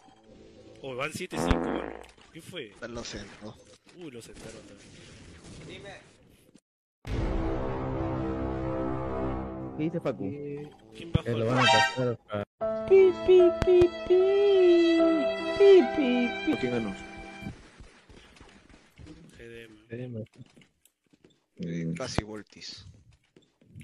oh, van 7-5, weón ¿Qué fue? Lo los Uy, los sentaron también. Dime. ¿Qué dice Facu? Eh, ¿Quién eh, bajó? lo van a pasar a... Pi, pi, pi, pi. Pi, pi, pi. ¿Quién ganó? GDM. GDM. casi Voltis.